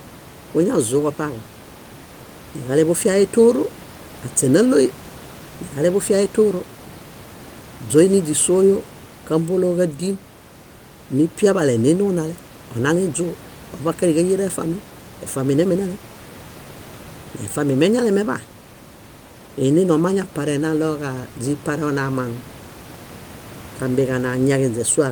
kuñazuġoṗaġu. Niġaleḃufiae tóoro, aśe náloy, niġaleḃufiae tóoro. Źóiniźooyo kámboloġadin nipiaḃale ninunale, onalẽźoo oḃakaniġayera efami, efaminembenelem. Efami meñalemeḃaan, iinino mañapare naɭoġa źipare onaoman kámbeġana añaġinźe